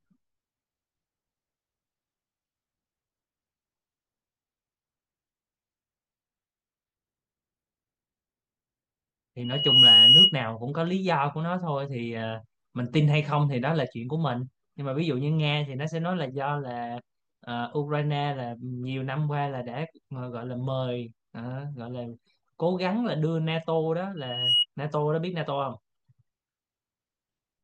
Thì nói chung là nước nào cũng có lý do của nó thôi thì ờ, mình tin hay không thì đó là chuyện của mình. Nhưng mà ví dụ như Nga thì nó sẽ nói là do là ờ, Ukraine là nhiều năm qua là đã ờ, gọi là mời ờ, gọi là cố gắng là đưa NATO đó là NATO đó biết NATO không?